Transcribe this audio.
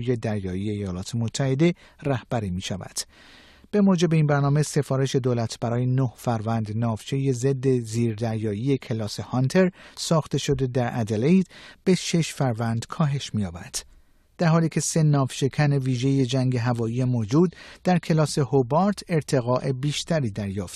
دریایی ایالات متحده رهبری می شود. به موجب این برنامه سفارش دولت برای نه فروند ناوچه ضد زیردریایی کلاس هانتر ساخته شده در ادلید به شش فروند کاهش می‌یابد. در حالی که سه ناوشکن ویژه جنگ هوایی موجود در کلاس هوبارت ارتقاء بیشتری دریافت